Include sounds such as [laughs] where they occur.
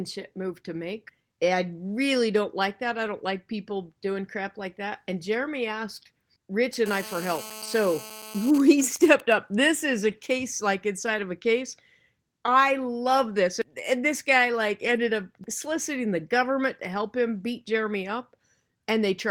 shit move to make. I really don't like that. I don't like people doing crap like that. And Jeremy asked Rich and I for help. So [laughs] we stepped up. This is a case like inside of a case. I love this. And this guy like ended up soliciting the government to help him beat Jeremy up and they